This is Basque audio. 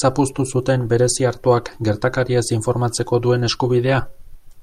zapuztu zuten Bereziartuak gertakariez informatzeko duen eskubidea?